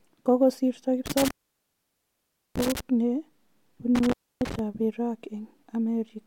Kokosirto ne bunu ab iran eng' Ameriga